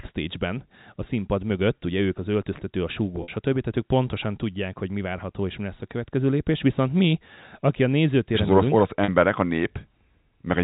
backstage-ben, a színpad mögött, ugye ők az öltöztető, a súgó, stb. Tehát ők pontosan tudják, hogy mi várható és mi lesz a következő lépés. Viszont mi, aki a nézőtéren. És az orosz, ülünk, orosz emberek, a nép, meg egy